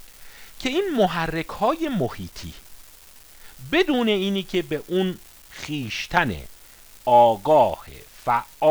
که این محرک های محیطی بدون اینی که به اون خیشتن آگاه فعال